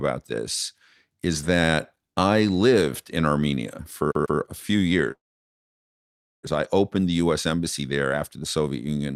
about this is that I lived in Armenia for a few years. I opened the U.S. embassy there after the Soviet Union